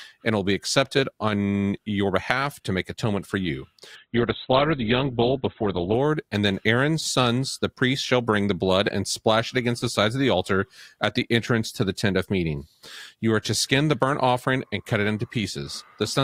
and it will be accepted on your behalf to make atonement for you. You are to slaughter the young bull before the Lord, and then Aaron's sons, the priests, shall bring the blood and splash it against the sides of the altar at the entrance to the tent of meeting. You are to skin the burnt offering and cut it into pieces. The sons